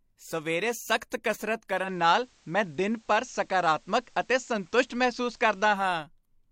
ਸਵੇਰੇ ਸਖ਼ਤ ਕਸਰਤ ਕਰਨ ਨਾਲ ਮੈਂ ਦਿਨ ਭਰ ਸਕਾਰਾਤਮਕ ਅਤੇ ਸੰਤੁਸ਼ਟ ਮਹਿਸੂਸ ਕਰਦਾ ਹਾਂ।